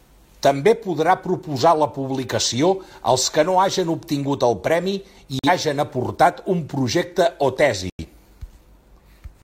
També podrà proposar la publicació als que no hagen obtingut el premi hagen aportat un projecte o tesi.